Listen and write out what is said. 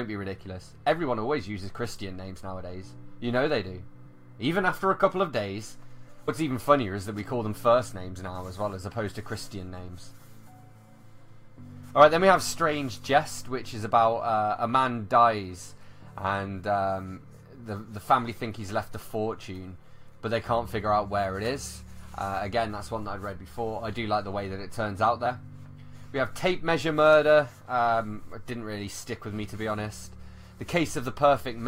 be ridiculous. Everyone always uses Christian names nowadays. You know they do. Even after a couple of days. What's even funnier is that we call them first names now as well as opposed to Christian names. Alright, then we have Strange Jest, which is about uh, a man dies and um, the the family think he's left a fortune, but they can't figure out where it is. Uh, again, that's one that I'd read before. I do like the way that it turns out there. We have tape measure murder. Um, didn't really stick with me to be honest. The case of the perfect